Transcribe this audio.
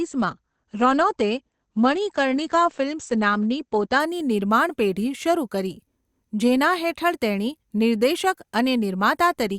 વીસમાં, રનૌતે મણિકર્ણિકા ફિલ્મ્સ નામની પોતાની નિર્માણ પેઢી શરૂ કરી જેના હેઠળ તેણી નિર્દેશક અને નિર્માતા